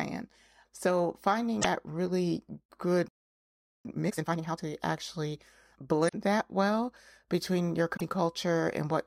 saying. So finding that really good mix and finding how to actually blend that well between your company culture and what